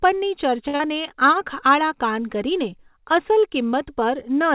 ચર્ચાને આંખ આડા કાન કરીને અસલ કિંમત પર ન